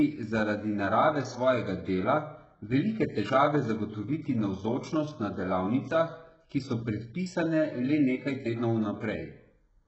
zaradi narave svojega dela velike težave zagotoviti navzočnost na delavnicah, ki so predpisane le nekaj tednov vnaprej.